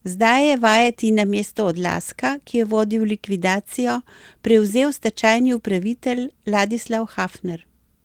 Zdaj je vajeti namesto Odlazka, ki je vodil likvidacijo, prevzel stečajni upravitelj Ladislav Hafner.